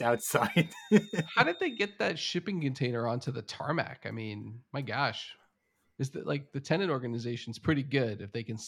outside. how did they get that shipping container onto the tarmac? I mean, my gosh. Is that like the tenant organization's pretty good if they can